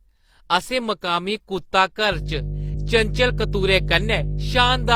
असैंं मकामी कुत्ता-घरै च चंचल कतूरे कन्नै शानदार